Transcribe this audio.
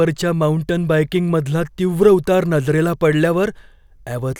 mountain बाइकिंगमधला तीव्र उतार नजरेला पडल्यावर ॲवाचं